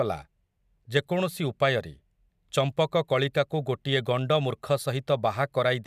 କଲା, ଯେକୌଣସି ଉପାୟରେ, ଚମ୍ପକକଳିକାକୁ ଗୋଟିଏ ଗଣ୍ଡମୁର୍ଖ ସହିତ ବାହାକରାଇଦେବ